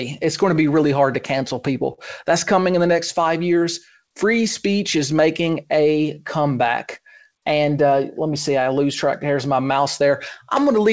it's going to be really hard to cancel people that's coming in the next 5 years free speech is making a comeback and uh, let me see, I lose track. There's my mouse there. I'm going to leave